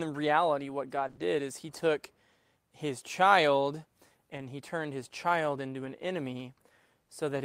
the reality what God did is he took his child and he turned his child into an enemy so that